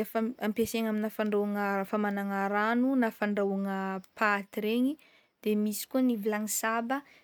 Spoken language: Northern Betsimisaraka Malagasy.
fam- ampiasaigny amina fandrahoagna famanagna rano na fandrahoagna paty regny de misy koa ny vilagny saba